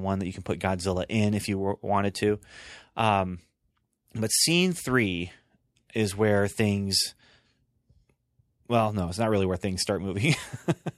one that you can put Godzilla in if you w- wanted to. Um, but scene three is where things. Well, no, it's not really where things start moving.